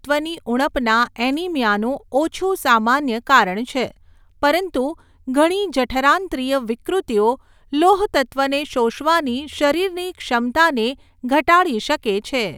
ઉણપના એનીમિયાનું ઓછું સામાન્ય કારણ છે, પરંતુ ઘણી જઠરાંત્રિય વિકૃતિઓ લોહતત્ત્વને શોષવાની શરીરની ક્ષમતાને ઘટાડી શકે છે.